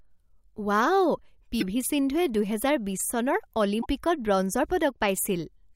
Wow P V সিন্ধুৱে দুহেজাৰ বিছ চনৰ অলিম্পিকত ব্ৰঞ্জৰ পদক পাইছিল।